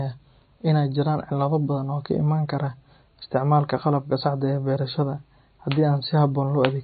in ay jiraan cilado badan oo ka imaan kara isticmaalka qalabka saxda ee beerashada haddii aan si habboon loo